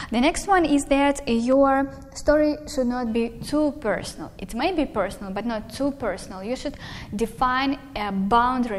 The next one is that your story should not be too personal. It may be personal, but not too personal. You should define a boundary